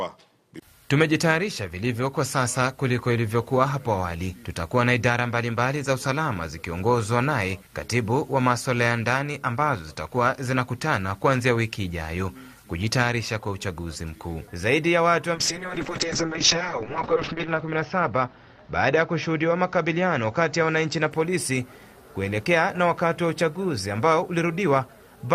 were. Tumejitayarisha vilivyo kwa sasa kuliko ilivyokuwa hapo awali. Tutakuwa na idara mbalimbali mbali za usalama zikiongozwa naye katibu wa maswala ya ndani ambazo zitakuwa zinakutana kuanzia wiki ijayo kujitayarisha kwa uchaguzi mkuu. Zaidi ya watu 50 wa walipoteza maisha yao mwaka 2017 baada ya kushuhudiwa makabiliano kati ya wananchi na polisi kuelekea na wakati wa uchaguzi ambao ulirudiwa